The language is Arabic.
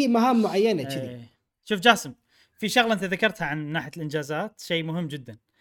مهام معينه إيه. كذي شوف جاسم في شغله انت ذكرتها عن ناحيه الانجازات شيء مهم جدا